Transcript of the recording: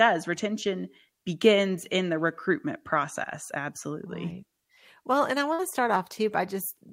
does, retention begins in the recruitment process. Absolutely. Right. Well, and I want to start off too by just